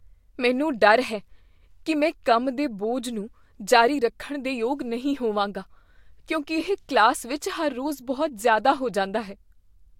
ਮੈਨੂੰ ਡਰ ਹੈ ਕੀ ਮੈਂ ਕੰਮ ਦੇ ਬੋਝ ਨੂੰ ਜਾਰੀ ਰੱਖਣ ਦੇ ਯੋਗ ਨਹੀਂ ਹੋਵਾਂਗਾ ਕਿਉਂਕਿ ਇਹ ਕਲਾਸ ਵਿੱਚ ਹਰ ਰੋਜ਼ ਬਹੁਤ ਜ਼ਿਆਦਾ ਹੋ ਜਾਂਦਾ ਹੈ।